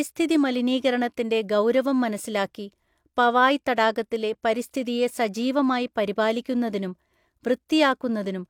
പരിസ്ഥിതി മലിനീകരണത്തിന്റെ ഗൗരവം മനസിലാക്കി പവായ് തടാകത്തിലെ പരിസ്ഥിതിയെ സജീവമായി പരിപാലിക്കുന്നതിനും വൃത്തിയാക്കുന്നതിനും